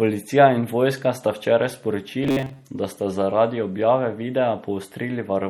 Policija in vojska sta včeraj sporočili, da sta zaradi objave videa poostrili